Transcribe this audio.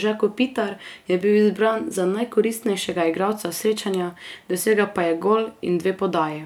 Kopitar je bil izbran za najkoristnejšega igralca srečanja, dosegel pa je gol in dve podaji.